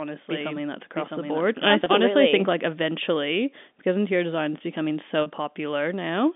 honestly be something that's across the board. And Absolutely. I honestly think like eventually, because interior design is becoming so popular now,